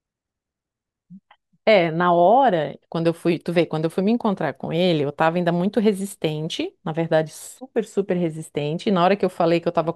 É, na hora, quando eu fui, tu vê, quando eu fui me encontrar com ele, eu tava ainda muito resistente, na verdade, super, super resistente. E na hora que eu falei que eu tava